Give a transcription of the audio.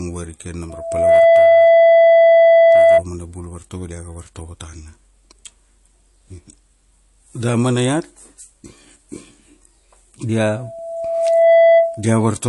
vung varike nam ra pal na vartovo. Pi go ra mana bul vartovo dia ga vartovo tana. Damana iat, dia, dia varto